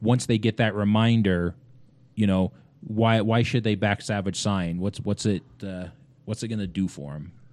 once they get that reminder, you know, why why should they back Savage Sign? What's what's it uh, what's it going to do for them?